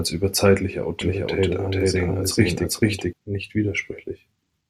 als "überzeitliche" Autorität angesehen, als "richtig" und "nicht widersprüchlich".